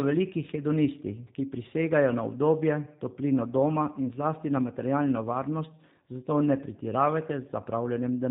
veliki hedonisti, ki prisegajo na udobje, toplino doma in zlasti na materialno varnost, zato ne pretiravajte z zapravljanjem